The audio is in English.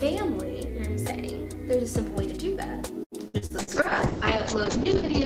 family, you know what I'm saying, there's a simple way to do that just subscribe. I upload new